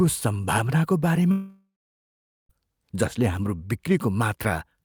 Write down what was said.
सम्भावनाको बारेमा जसले हाम्रो बिक्रीको मात्रा